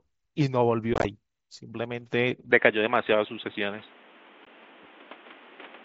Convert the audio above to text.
y no volvió ahí. Simplemente decayó demasiado de sus sesiones.